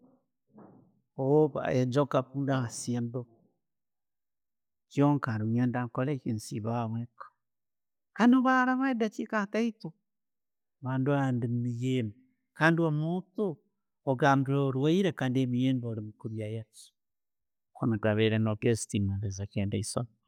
orba enda kuba nezizinduma, kyonka nyenda nsibe aho muka. Harabireho edakiika ntito, barora ndi mumiyembe, ogambire orwaire kandi emiyembe olikulya yaaki, gabaire mageezi go'butagenda haisomero.